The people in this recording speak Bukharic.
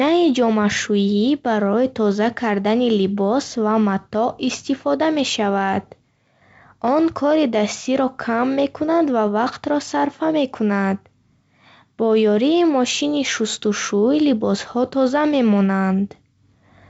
ҷомашӯӣ барои тоза кардани либос ва матоъ истифода мешавад. Он кори дастиро кам мекунад ва вақтро сарфа мекунад. Бо ёрии мошини шустушӯй либосҳо тоза мемонанд.